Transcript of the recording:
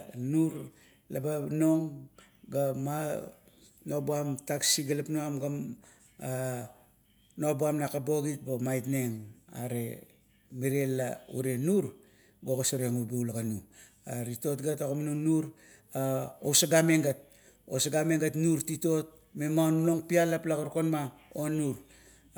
nur laba og ga manuabua tatak sisigalap nuam nakap bokit ba maitneng, mire la ure nur la ogosoreng ubi ula ganu. Are titot gat la ogimanung nur la osagameng gat. Osagameng gat nur titot e na non pialam lakarukan o nur.